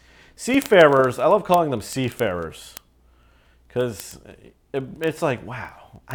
Seafarers, I love calling them seafarers because it, it's like wow, I